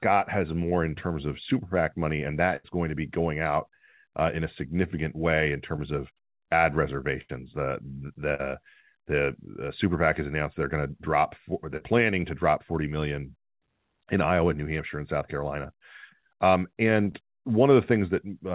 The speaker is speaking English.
Scott has more in terms of super PAC money, and that is going to be going out uh, in a significant way in terms of ad reservations. The the the, the super PAC has announced they're going to drop. For, they're planning to drop forty million in Iowa, New Hampshire, and South Carolina. Um, and one of the things that